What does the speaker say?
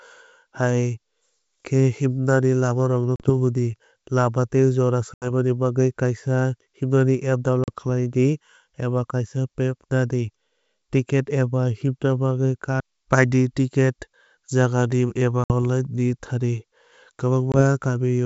hai khe himnani lamarokno tubudi. Lama tei jora saimanna bagwi kaisa himnani app download khaidi eba kaisa map naidi. Tiket eba himna bagwi card pai di tiket phalnai jaga ni eba online ni thani. Kwbangma